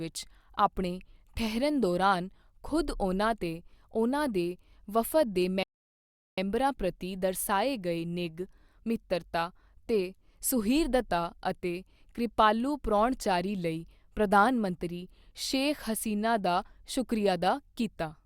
ਵਿੱਚ ਆਪਣੇ ਠਹਿਰਨ ਦੌਰਾਨ ਖ਼ੁਦ ਉਨ੍ਹਾਂ ਤੇ ਉਨ੍ਹਾਂ ਦੇ ਵਫ਼ਦ ਦੇ ਮੈਂਬਰਾਂ ਪ੍ਰਤੀ ਦਰਸਾਏ ਗਏ ਨਿੱਘ, ਮਿੱਤਰਤਾ ਤੇ ਸੁਹਿਰਦਤਾ ਅਤੇ ਕ੍ਰਿਪਾਲੂ ਪ੍ਰਾਹੁਣਚਾਰੀ ਲਈ ਪ੍ਰਧਾਨ ਮੰਤਰੀ ਸ਼ੇਖ਼ ਹਸੀਨਾ ਦਾ ਸ਼ੁਕਰੀਆ ਅਦਾ ਕੀਤਾ।